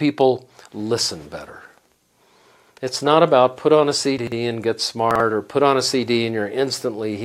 people listen better. It's not about put on a CD and get smart or put on a CD and you're instantly